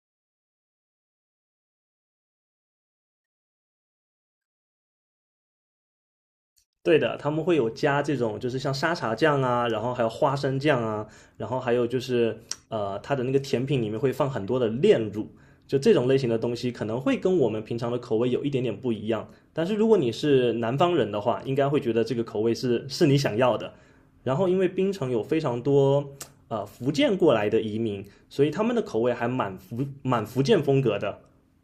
对的，他们会有加这种，就是像沙茶酱啊，然后还有花生酱啊，然后还有就是呃，它的那个甜品里面会放很多的炼乳，就这种类型的东西可能会跟我们平常的口味有一点点不一样。但是如果你是南方人的话，应该会觉得这个口味是是你想要的。然后因为槟城有非常多呃福建过来的移民，所以他们的口味还蛮福蛮福建风格的。